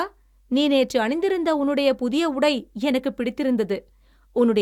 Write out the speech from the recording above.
நீ நேற்று அணிந்திருந்த உன்னுடைய புதிய உடை எனக்கு பிடித்திருந்தது. உன்னுடைய